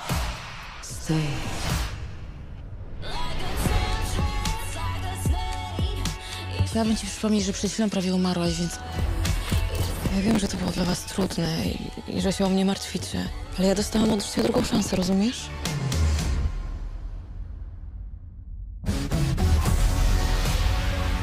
Stay. Chciałabym ci przypomnieć, że przed chwilą prawie umarłaś, więc ja wiem, że to było dla was trudne i, i że się o mnie martwicie, ale ja dostałam od życia drugą szansę, rozumiesz?